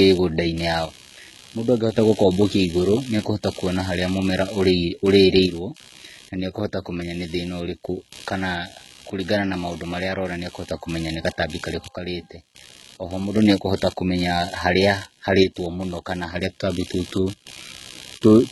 mĩgunda-inĩ yao. Mũndũ angĩhota gũkombũkia igũrũ nĩekũhota kũona harĩa mũmera harĩa ũrĩrĩirũo na niekũhota kũmenya nĩ thĩna ũrĩku kana kũringana na maũndũ marĩa arona nĩekũhota kũmenya nĩ gatambi karĩkũ karĩte. Oho, mũndũ nĩekũhota kũmenya harĩa harĩtũo mũno kana harĩa tũtambĩ tũtũ